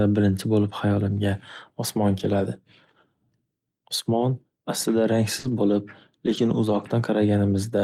birinchi bo’lib hayolimga osmon keladi. Osmon aslida rangsiz bo’lib lekin uzoqdan qaraganimizda